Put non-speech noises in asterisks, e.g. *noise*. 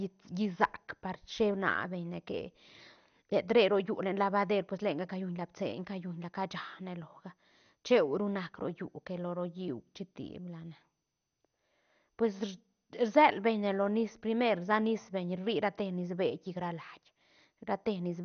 *hesitation* llí sac par sheen na beñne que llet re ro llú len labader pues lenga ca llunla biseñ ca llunla casha ne loga cheu ru nac ro llú que lo ro lliú chiti blane puesh *hesitation* rsel beñne lo nis primer rsanis beñ rri rate niis beiñ llic ra lait rate nis